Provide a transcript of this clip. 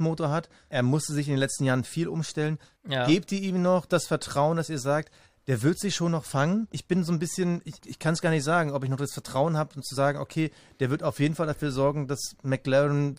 hat. Er musste sich in den letzten Jahren viel umstellen. Ja. Gebt ihr ihm noch das Vertrauen, dass ihr sagt, der wird sich schon noch fangen. Ich bin so ein bisschen, ich, ich kann es gar nicht sagen, ob ich noch das Vertrauen habe, um zu sagen, okay, der wird auf jeden Fall dafür sorgen, dass McLaren